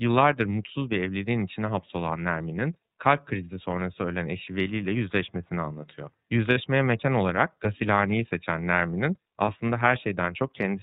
yıllardır mutsuz bir evliliğin içine hapsolan Nermin'in kalp krizi sonrası ölen eşi Veli ile yüzleşmesini anlatıyor. Yüzleşmeye mekan olarak gasilhaneyi seçen Nermin'in aslında her şeyden çok kendisiyle